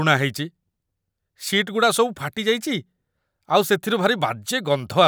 ପୁରୁଣା ହେଇଚି । ସିଟ୍‌ଗୁଡ଼ା ସବୁ ଫାଟି ଯାଇଚି ଆଉ ସେଥିରୁ ଭାରି ବାଜେ ଗନ୍ଧ